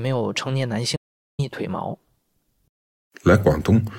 没有成年男性密腿毛。来广东